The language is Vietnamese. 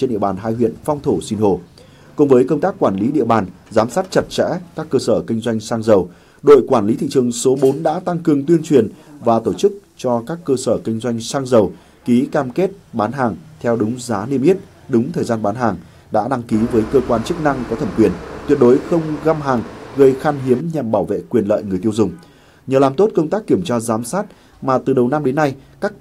trên địa bàn hai huyện Phong Thổ, Sinh Hồ. Cùng với công tác quản lý địa bàn, giám sát chặt chẽ các cơ sở kinh doanh xăng dầu, đội quản lý thị trường số 4 đã tăng cường tuyên truyền và tổ chức cho các cơ sở kinh doanh xăng dầu ký cam kết bán hàng theo đúng giá niêm yết, đúng thời gian bán hàng đã đăng ký với cơ quan chức năng có thẩm quyền, tuyệt đối không găm hàng gây khan hiếm nhằm bảo vệ quyền lợi người tiêu dùng. Nhờ làm tốt công tác kiểm tra giám sát mà từ đầu năm đến nay, các